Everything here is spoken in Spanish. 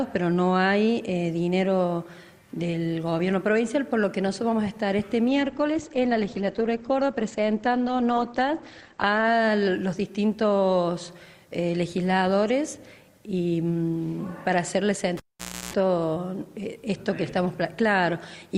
pero no hay dinero del gobierno provincial, por lo que nosotros vamos a estar este miércoles en la legislatura de Córdoba presentando notas a los distintos legisladores y mm, para hacerle sentir, cierto?, eh, esto que estamos, claro, y